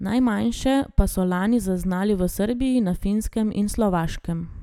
Najmanjše pa so lani zaznali v Srbiji, na Finskem in Slovaškem.